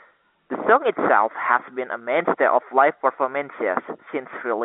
The song itself has been a mainstay of live performances since